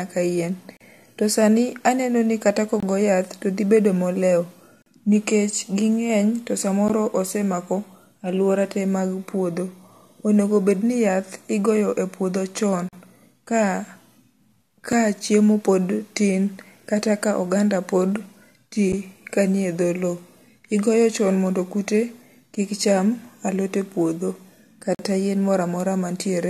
ka yien. To sani aneno ni kata ka ogo yath, to dhi bedo moleo. Nikech gingény to sa moro osemako alwora te mar puodho. Onego bed ni yath igoyo e puodho chon ka, ka chiemo pod tin. Kata ka oganda pod ti ka nie dho lowo. Igoyo chon mondo kute kik cham alot e puodho kata yien mora mora mantiere